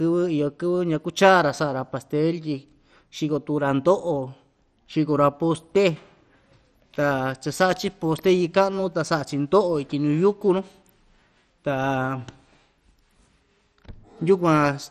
kɨvɨ iyo kɨvɨ ñakuchaa‑ra sa'a‑ra pastel tyi xiko tuku‑ra ndo'o xiko‑ra poste ta cha‑sa'a‑chi poste yɨ ka'nu ta sa'a‑chi ndo'o ityi nuyuku nu ta yukuan.